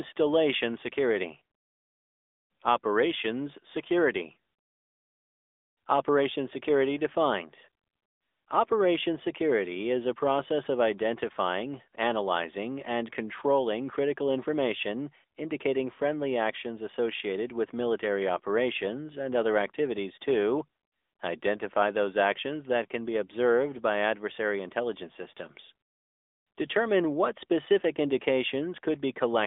Installation Security Operations Security Operation Security Defined Operation security is a process of identifying, analyzing, and controlling critical information indicating friendly actions associated with military operations and other activities to identify those actions that can be observed by adversary intelligence systems. Determine what specific indications could be